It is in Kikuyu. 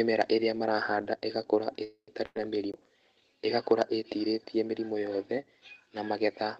mĩmera ĩrĩa marahanda ĩgakũra ĩtarĩ na mĩrimo, ĩgakũra ĩtirĩtie mĩrimũ yothe, na magetha